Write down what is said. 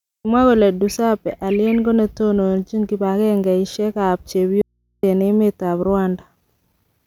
Kimwa kole Dusabe Aliane ko netononjin kibangengeisiek ab chepyosok en emet ab Rwanda.